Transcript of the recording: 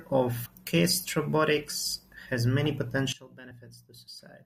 of gastrobotics has many potential benefits to society.